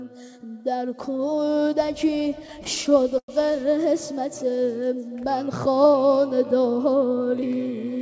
در کودکی شد قسمت من داری